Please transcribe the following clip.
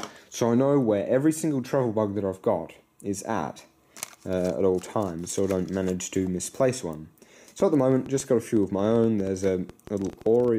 so I know where every single travel bug that I've got is at uh, at all times so I don't manage to misplace one. So at the moment, just got a few of my own. There's a little Oreo